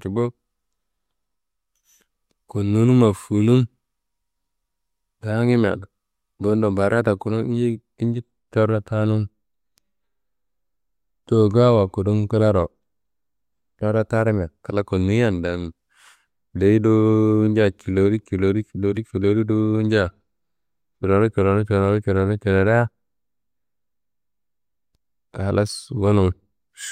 bo. Konnunumma funum daangimia bundo barata kudumu inji inji corro tanum. Towo gahawa kudum klaro corro tarimia kla konniyan daangimi. Deyi dowonja culori culori culori culori dowonja culoru culoru culoru culoru culoria halas gonum